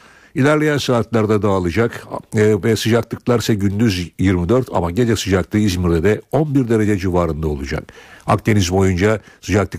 ilerleyen saatlerde dağılacak e, ve sıcaklıklar ise gündüz 24 ama gece sıcaklığı İzmir'de de 11 derece civarında olacak. Akdeniz boyunca sıcaklıklar